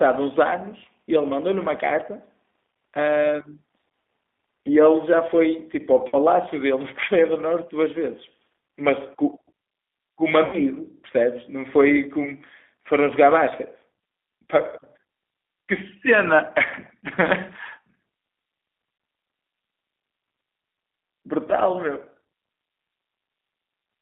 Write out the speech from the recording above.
uns anos, ele mandou-lhe uma carta, ah, e ele já foi tipo ao palácio dele na Coreia do Norte duas vezes. Mas co- como amigo, percebes? Não foi como foram jogar basquete. Pá, Que cena! Brutal, meu.